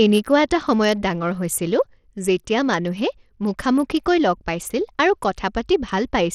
এনেকুৱা এটা সময়ত ডাঙৰ হৈছিলোঁ যেতিয়া মানুহে মুখামুখিকৈ লগ পাইছিল আৰু কথা পাতি ভাল